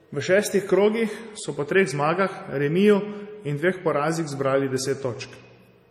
V šestih krogih so po treh zmagah, remiju in dveh porazih zbrali deset točk.